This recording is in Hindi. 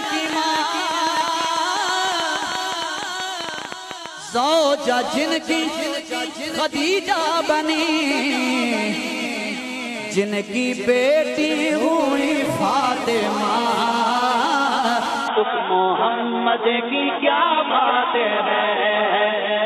माँ सौजा जिनकी खदीजा बनी जिनकी बेटी हुई फातिमा उस मोहम्मद की क्या बात है